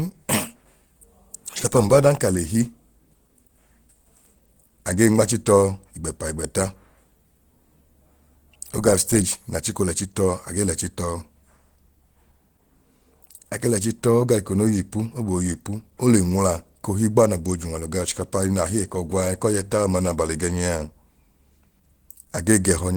ochikapa mbaa odan ka le hi agee nmachi tọọ igbẹpa igbẹta, oga usteg n'achiko l'ẹchi tọọ agee l'ẹchi tọọ, ake l'ẹchi tọọ oga eko noi yiipu ogbooyiipu ole nwula ekohi igbanọ gboo j'unwalu ga ochikapa ẹnaa hi ekọgwa ẹkọyẹta ọma no w'abaligẹnyi aa agee gẹhọ